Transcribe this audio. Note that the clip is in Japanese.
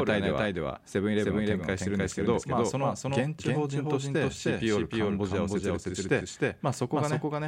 ールがねタイではセブンイレブンを展開してるんですけど、まあ、その現地法人として CPOL カンボジアを設立して、まあ、そこが